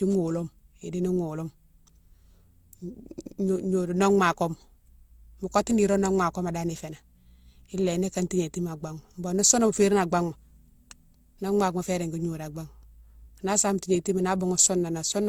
gholoma idéni gholole, gnodiou noguema koma mo kotou nirone nogue makoma dane ifénan, iléni ka tignétima an baghma. Bon ni souna mo férine an baghma nogue makoma fé régui gnodiou an baghma, na same tignétima na boughoune soune nan souna